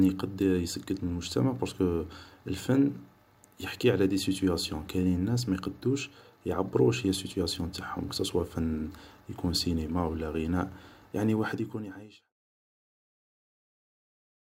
يقد يسقد المجتمع بارسكو الفن يحكي على دي سيتواسيون كاينين ناس ما يقدوش يعبرو واش هيا سيتواسيون تاعهم ك ساسوا فن يكون سينما ولا غناء يعني الوحد يكون عايش حا سيتواسيون ما يقدش يوصفهالك